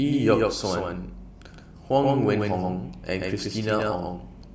Lee Yock Suan Huang Wenhong and Christina Ong